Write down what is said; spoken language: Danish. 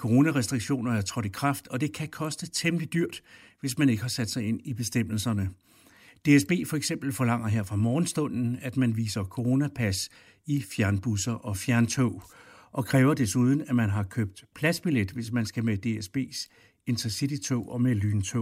coronarestriktioner er trådt i kraft, og det kan koste temmelig dyrt, hvis man ikke har sat sig ind i bestemmelserne. DSB for eksempel forlanger her fra morgenstunden, at man viser coronapas i fjernbusser og fjerntog, og kræver desuden, at man har købt pladsbillet, hvis man skal med DSB's Intercity-tog og med lyntog.